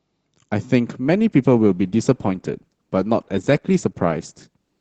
I think many people will be disappointed but not exactly surprised